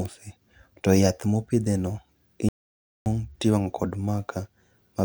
use. To yath mopidheno, tong' tiwang'o kod maka,